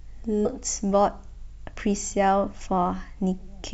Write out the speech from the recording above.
Luz bought Pretzel for Nikhil